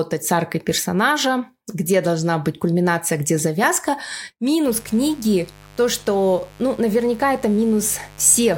с аркой персонажа, где должна быть кульминация, где завязка. Минус книги то, что, ну, наверняка это минус всех